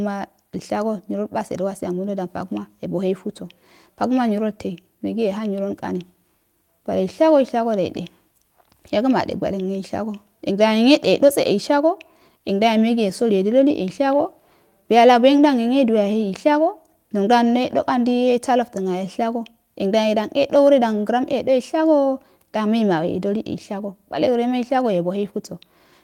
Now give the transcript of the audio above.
ma əishago nyi rolbaselwasigodo. danttag əma yebo heifuso fagəma nyiro tei megiyo fagəma nyiro tei megiyo yehaous nyironkani gwaleishago shego dayede yagima de gwalenyoshso biya yenyo deishago yendan megiyo soli yedadooli eishaso buya cabo gban yenye duwo yarhei shago yengeh an ndei do kandi salozton jahishago yengdan gram yedouredan yahe shago dan mei maune dadoli eshago gwale wallahi ewuaima shaso yeso heifubo